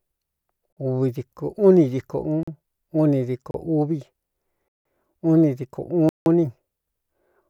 uun dkúni diko ūun uni dikō uví unni dkō uu iní